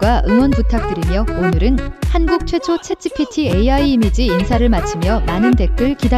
응원 부탁드리며 오늘은 한국 최초 챗GPT AI 이미지 인사를 마치며 많은 댓글